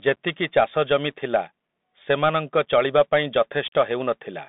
ଯେତିକି ଚାଷଜମି ଥିଲା, ସେମାନଙ୍କ ଚଳିବାପାଇଁ ଯଥେଷ୍ଟ ହେଉ ନ ଥିଲା ।